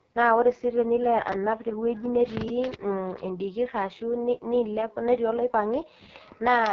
naa koree siii tenilo anaap tewueji natii edikir arashoo niilep natii oloipangi' naa